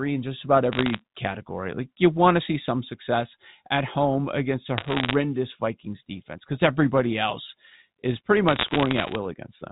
in just about every category like you want to see some success at home against a horrendous vikings defense because everybody else is pretty much scoring at will against them